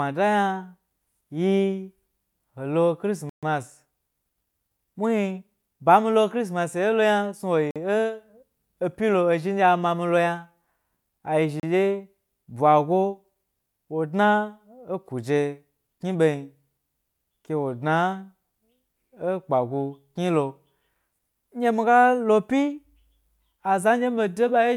da yna yi he lo kristimas, muhni ba mi khismas dye lo yna snu wo yi eh-epyi lo ezhi nɗye a mami lo yna, ayi zhi ɗye bwago wo dna ė kiye kni ɓen ke wo dna e kpagu knilo nɗye miga lo pyi aza nɗye mi ɓe da ɓa wye